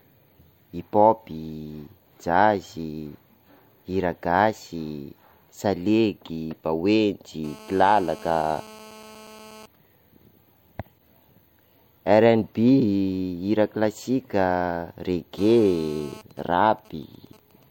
hip hop, jazzy, hira gasy, salegy, bewejy, kilalaka, rnb, hira klasika, reggea, rapy.